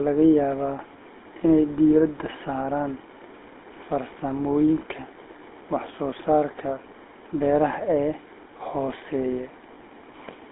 laga yaabaa inay diiradda saaraan farsamooyinka wax-soo-saarka beeraha ee hooseeya.